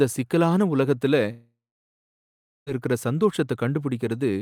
சிக்கலான உலகத்துல இருக்கற சந்தோஷத்த கண்டுபிடிக்கிறது